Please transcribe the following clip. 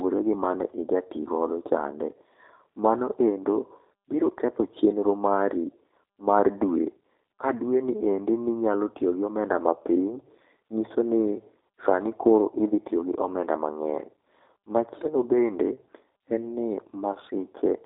gi mane ijati godo chande. Mamno endo biro ketho chenro mari mar dwe. Ka dweni endi inyalo tiyo gi omenda mapiny, nyison i sani koro idhi tiyo gi omenda mang'eny. Machielo bende en ni masiche